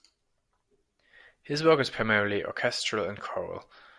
His work is primarily orchestral and choral,